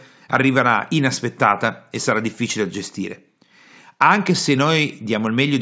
arriverà inaspettata e sarà difficile da gestire. Anche se noi diamo il meglio